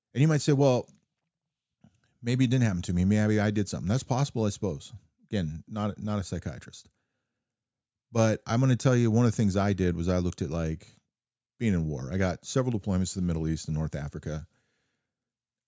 And you might say, well, maybe it didn't happen to me. Maybe I did something. That's possible, I suppose again, not not a psychiatrist. But I'm going to tell you one of the things I did was I looked at like being in war. I got several deployments to the Middle East and North Africa.